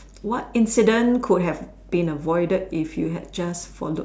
what incident could have been avoided if you had just followed